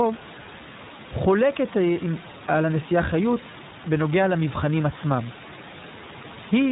הרוב, חולקת אה, עם, על הנשיאה חיות בנוגע למבחנים עצמם. היא